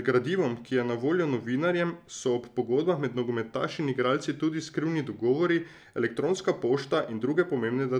gradivom, ki je na voljo novinarjem, so ob pogodbah med nogometaši in igralci tudi skrivni dogovori, elektronska pošta in druge pomembne